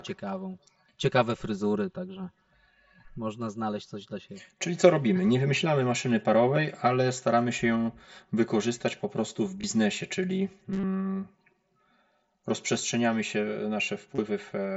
ciekawą. Ciekawe fryzury, także można znaleźć coś dla siebie. Czyli co robimy? Nie wymyślamy maszyny parowej, ale staramy się ją wykorzystać po prostu w biznesie, czyli mm, rozprzestrzeniamy się nasze wpływy w